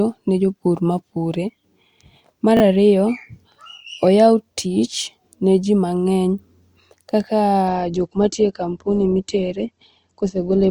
ne jopur mapure. Mar ariyo oyawo tich ne ji mang'eny kaka jokmatiyo e kampuni mitere kosegole